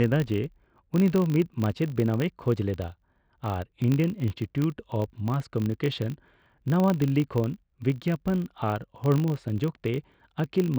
ᱞᱮᱫᱟ ᱡᱮᱹ ᱩᱱᱤ ᱫᱚ ᱢᱤᱫ ᱢᱟᱪᱮᱫ ᱵᱮᱱᱟᱜᱼᱮ ᱠᱷᱚᱡᱽ ᱞᱮᱫᱟ ᱟᱨ Indian institute of mass communication, ᱱᱚᱣᱟ ᱫᱤᱞᱞᱤ ᱠᱷᱚᱱ ᱵᱤᱜᱽᱜᱟᱯᱚᱱ ᱟᱨ ᱦᱚᱲᱢᱚ ᱥᱚᱝᱡᱳᱜᱽ ᱛᱮ ᱟᱹᱠᱤᱞ